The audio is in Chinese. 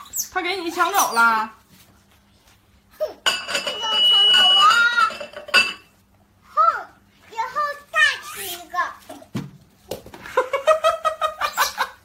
他给你抢走了。你抢走了，哼！以后再吃一个。哈，哈哈哈哈哈！